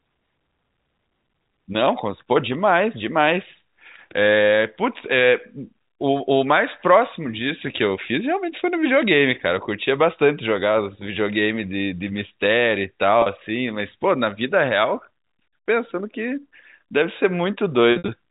Não, cons- pô, demais, demais. É, putz, é, o, o mais próximo disso que eu fiz realmente foi no videogame, cara. Eu curtia bastante jogar os videogames de, de mistério e tal, assim, mas, pô, na vida real. pensando que deve ser muito doido.